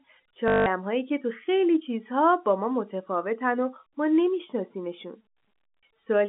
چه آدم هایی که تو خیلی چیزها با ما متفاوتن و ما نمیشناسیمشون سوال